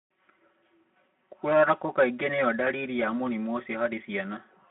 Kũrarako kaingĩ niyo dariri ya mũrimũ ucio harĩ ciana.